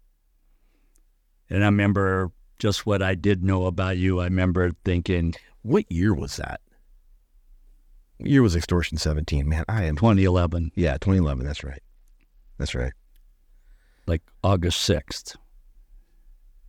And I remember just what I did know about you. I remember thinking, What year was that? year was Extortion 17? Man, I am 2011. Yeah, 2011. That's right. That's right. Like August 6th.